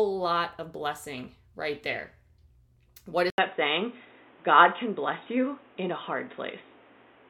lot of blessing right there. What is that saying? God can bless you in a hard place.